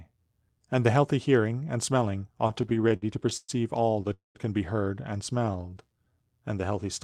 And the healthy hearing and smelling ought to be ready to perceive all that can be heard and smelled. And the healthy